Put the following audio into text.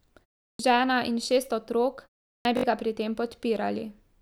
Žena in šest otrok naj bi ga pri tem podpirali.